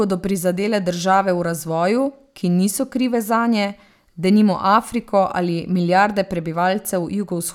bodo prizadele države v razvoju, ki niso krive zanje, denimo Afriko ali milijarde prebivalcev